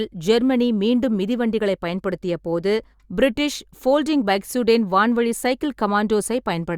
Germany மீண்டும் மிதிவண்டிகளைப் பயன்படுத்தியபோது, பிரிட்டிஷ் ஃபோல்டிங் பைக்ஸுடேன் வான்வழி சைக்கில் கமேண்டோஸைப்